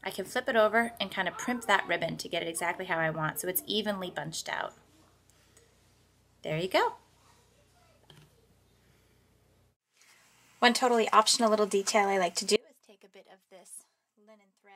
I can flip it over and kind of primp that ribbon to get it exactly how I want so it's evenly bunched out. There you go. One totally optional little detail I like to do thread